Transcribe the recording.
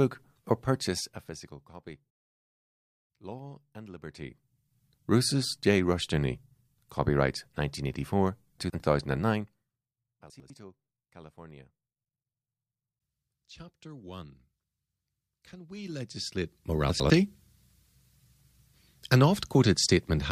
book or purchase a physical copy. Law and Liberty. Rousas J. Rushdoony. Copyright 1984 and 2009. Vallecito, California. Chapter 1 Can we legislate morality? An oft quoted statement